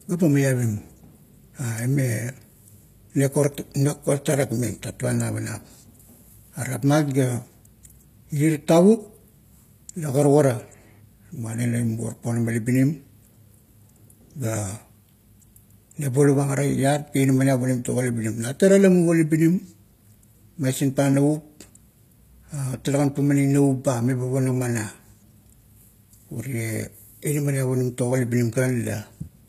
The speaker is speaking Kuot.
gaba miavim. A, ime nekor, neko tarekmeng, tatuan navanap. Are rapmat ga, irier tavuk, la karukara, muana la muvor ponama labinim ga, nebolavang ara iakt ga inaminiap onim togo labinim. Na tara la muvo labinim, maisin pang navup, talegan pemaning navup ba, meba ponang mana. Urie, inaminiap onim togo labinim kan la,